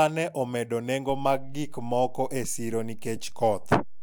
ne omedo nengo mag gik moko e siro nikech koth